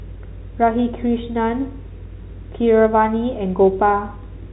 Radhakrishnan Keeravani and Gopal